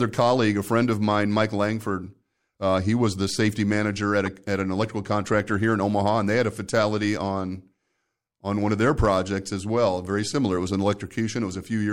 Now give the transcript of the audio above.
colleague, a friend of mine, Mike Langford. Uh, he was the safety manager at a, at an electrical contractor here in Omaha, and they had a fatality on on one of their projects as well. Very similar. It was an electrocution. It was a few years